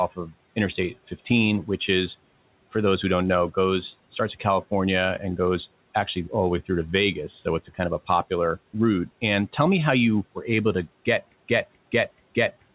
off of Interstate 15, which is, for those who don't know, goes starts in California and goes actually all the way through to Vegas. So it's a kind of a popular route. And tell me how you were able to get